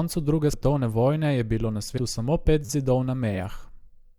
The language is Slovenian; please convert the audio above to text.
koncu druge svetovne vojne je bilo na svetu samo pet zidov na mejah.